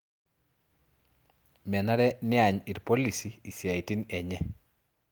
menare neany irpolishi isiatin enye